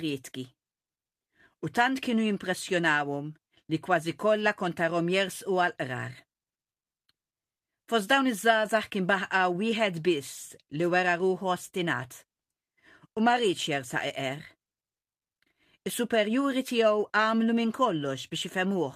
l-prietki. U tant kienu impressjonawhom li kważi kollha kontarhom jersqu għal-qrar. Fos dawn iż-żgħażagħ kien baħqa wieħed biss li wera ruħu ostinat u ma rridx jersaq iqer. Is-superjuri tiegħu għamlu minn kollox biex ifemuh